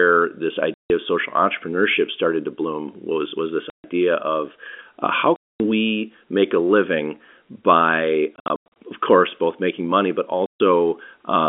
where this idea of social entrepreneurship started to bloom. Was was this idea of uh, how we make a living by uh, of course, both making money, but also